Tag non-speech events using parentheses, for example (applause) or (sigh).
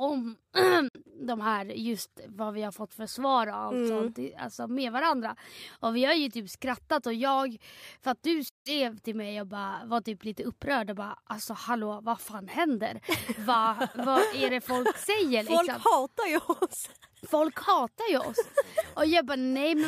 om (clears throat) de här, just vad vi har fått för svar och allt mm. sånt alltså med varandra. Och vi har ju typ skrattat och jag, för att du skrev till mig och bara, var typ lite upprörd och bara alltså hallå vad fan händer? (laughs) Va, vad är det folk säger? Liksom? Folk hatar ju oss! Folk hatar ju oss. Och jag bara nej men